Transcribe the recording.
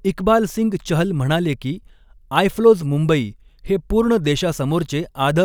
इकबालसिंग चहल म्हणाले की, आयफ़्लोज मुंबई हे पूर्ण देशासमोरचे